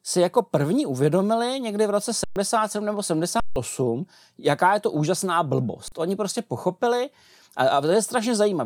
si jako první uvědomili někdy v roce 77 nebo 78, jaká je to úžasná blbost. Oni prostě pochopili, a, a to je strašně zajímavé,